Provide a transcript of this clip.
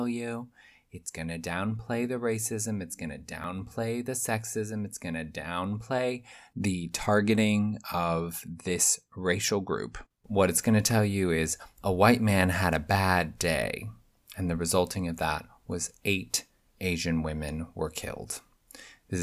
you. It's going to downplay the racism. It's going to downplay the sexism. It's going to downplay the targeting of this racial group. What it's going to tell you is a white man had a bad day, and the resulting of that was eight Asian women were killed. This